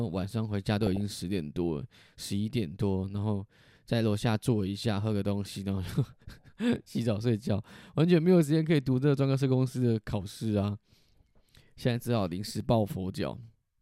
晚上回家都已经十点多、十一点多，然后在楼下坐一下，喝个东西，然后就。洗澡、睡觉，完全没有时间可以读这个专科设公司的考试啊！现在只好临时抱佛脚，